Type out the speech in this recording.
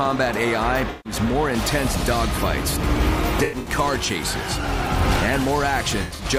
combat AI brings more intense dogfights, deadly car chases, and more action to